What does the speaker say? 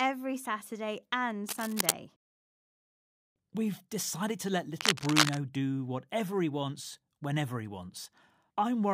every Saturday and Sunday. We've decided to let little Bruno do whatever he wants, whenever he wants. I'm